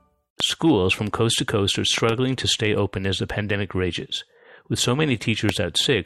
Schools from coast to coast are struggling to stay open as the pandemic rages. With so many teachers out sick,